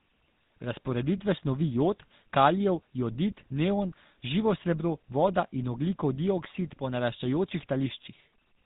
Razporedite snovi jod, kalijev jodid, neon, živo srebro, voda in ogljikov dioksid po naraščajočih tališčih.